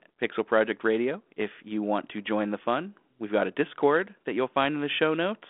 Pixel Project Radio, if you want to join the fun. We've got a Discord that you'll find in the show notes,